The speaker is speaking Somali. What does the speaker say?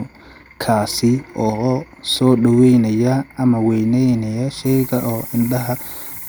,kaasi oo soo dhaweynaya ama weeyneynaya sheyga oo indhaha